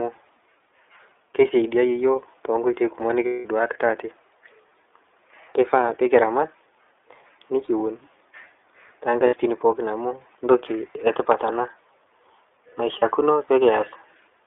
amu keisaidiaya yioo tonkoitei kumok nikitoduakita ate keifaa pikiramat nikiwun tankatitin pooki amu ntoki e tipat ana naishiakino pikiyas